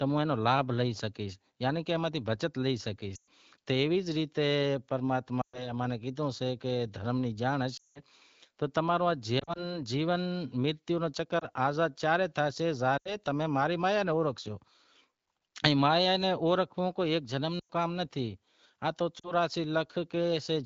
تو ہوں ایئاں چیزان رو لابھ لہی شگیس، تے ایویج ریت پرماتما امیں کیدہو سے کہ دھرم ری جانڑ راکھیش تو تماری جیون مرتیو ماں آزاد تھیشو زاں ماں ری مایا ناں اوڑکھشو، ایئں مایا ناں اوڑکھنڑ ایک جنم کام ناں تھی، آتو چوراسی لاکھ